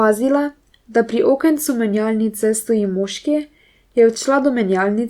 opazila, da pri okencu menjalnice stoji moški, je odšla do menjalnice